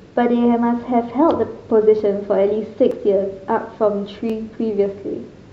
but they have must have held the position for at least six years up from three previously